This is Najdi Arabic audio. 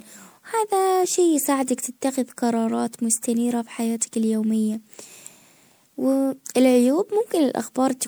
هذا شي يساعدك تتخذ قرارات مستنيرة بحياتك اليومية العيوب ممكن الاخبار